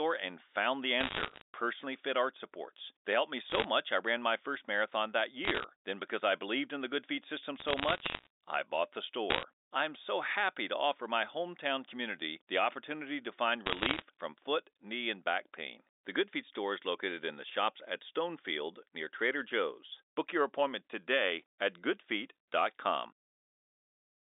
and found the answer personally fit art supports. They helped me so much I ran my first marathon that year. Then because I believed in the Good Feet system so much, I bought the store. I'm so happy to offer my hometown community the opportunity to find relief from foot, knee, and back pain. The Good Feet store is located in the shops at Stonefield near Trader Joe's. Book your appointment today at goodfeet.com.